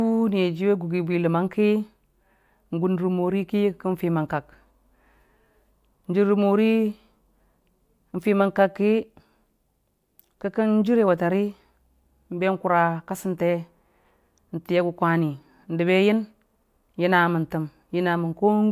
Niya joyu a gugi bwi ləmangki gun rə mori ki kən fimən kak jər rə mori nfiməm kak ki, ki kən Jəre wa tari nbe kura kasənte a gʊ kwani ndəbe yən, yənamən yəna mən gən